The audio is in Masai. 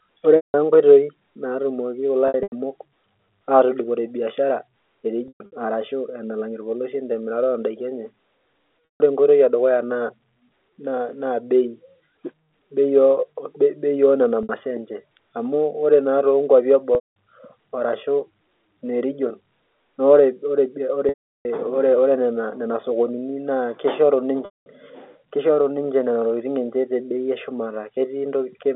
Ore naa inkoitoi naatumoki kulo airemok, ataas biashara,e region arshu enalang ilpolosien, temirata oo daikin enye. ore enkoitoi edukuya naa bei, op nena masaa enye. amun ore naa too nkuapi eboo, arashu ine region ore Nena sokonini kishori ninche Nena tokitin enye te bei eshumata. ketii ntoki,